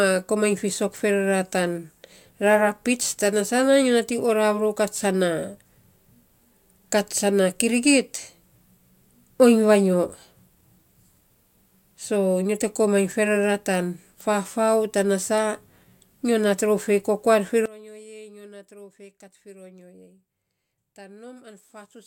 komainy fiisok ferera tan rarapits, tana sana, nyo nating oraav rou kat sana kat sana kirigit oin vanyo. So nyo te komainy ferera tan fafou tana sa, nyo nat rou fei kat fi ro nyo ei. tan nom an fatsuts